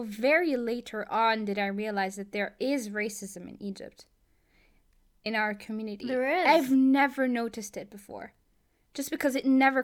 very later on did I realize that there is racism in Egypt, in our community. There is. I've never noticed it before. Just because it never